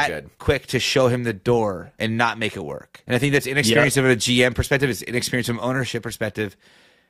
quick to show him the door and not make it work. And I think that's inexperience yep. from a GM perspective, it's inexperience from ownership perspective,